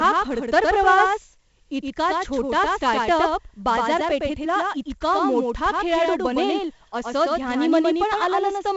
खडतर प्रवास! इतका छोटा स्टार्टअप बाजारपेठेतला इतका मोठा खेळाडू बनेल असं ध्यानीमनी पण आलं नसतं